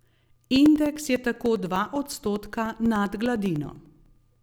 Indeks je tako dva odstotka nad gladino.